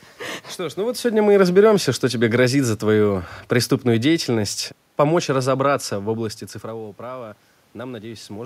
Что ж, ну вот сегодня мы и разберемся, что тебе грозит за твою преступную деятельность. Помочь разобраться в области цифрового права нам, надеюсь, сможет